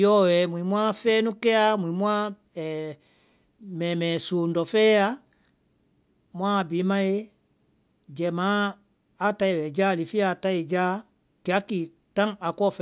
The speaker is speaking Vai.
wɛ muĩ muã fɛɛ nu kɛa, muĩ muã mɛɛmɛɛ soŋ lɔ fɛɛa, muã bhii mae, jɛmaã a tae wɛ jáa, lifiɛ a tae jáa, klaki taŋ a kɔ